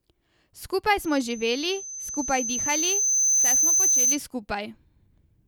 Skupaj smo živeli, skupaj dihali, vse smo počeli skupaj.